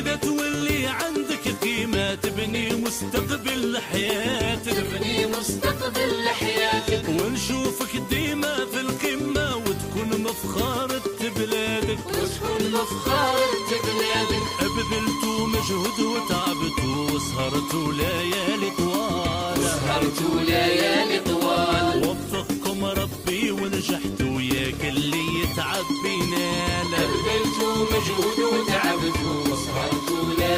تولي عندك قيمة تبني مستقبل لحياتك تبني مستقبل لحياتك وتكون فخار بلادك بذلت ومجهود وتعبت وسهرت ليالي طوال وسهرت ليالي طوال وفقكم ربي ونجحت وياك اللي يتعب بينال بذلت مجهود وتعبت وسهرت